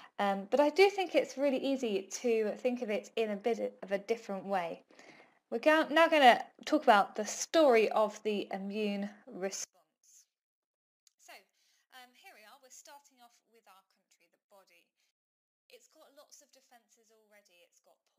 Um, but I do think it's really easy to think of it in a bit of a different way. We're go now going to talk about the story of the immune response. So um, here we are, we're starting off with our country, the body it's got lots of defences already. It's got